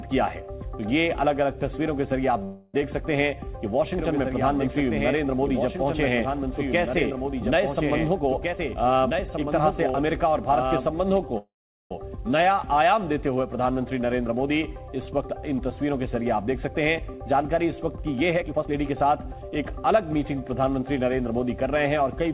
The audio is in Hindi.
किया है तो ये अलग अलग तस्वीरों के जरिए आप देख सकते हैं कि वॉशिंगटन में प्रधानमंत्री नरेंद्र मोदी जब पहुंचे हैं तो कैसे नए संबंधों को एक तरह से अमेरिका और भारत के संबंधों को नया आयाम देते हुए प्रधानमंत्री नरेंद्र मोदी इस वक्त इन तस्वीरों के जरिए आप देख सकते हैं जानकारी इस वक्त की यह है कि फर्स्ट लेडी के साथ एक अलग मीटिंग प्रधानमंत्री नरेंद्र मोदी कर रहे हैं और कई